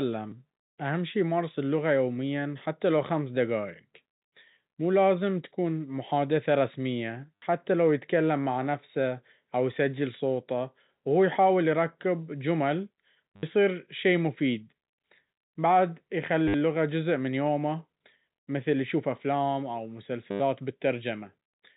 يتعلم، أهم شي يمارس اللغة يومياً حتى لو لخمس دقايق. مو لازم تكون محادثة رسمية، حتى لو يتكلم مع نفسه أو يسجل صوته وهو يحاول يركب جمل، بيصير شي مفيد. بعد، يخلي اللغة جزء من يومه، مثل يشوف أفلام أو مسلسلات بالترجمة،